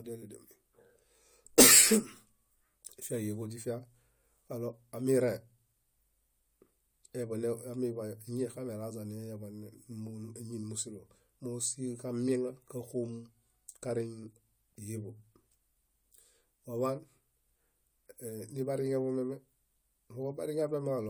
adialidial min. Efia éɦieḃo éźifiakalo amirãe, éñiexamela źani meñaḃa nímusilo mosikamieŋa káxom kareŋ híeḃo. Moḃaan nibariŋeḃo mieme muḃabariŋe afiamilo,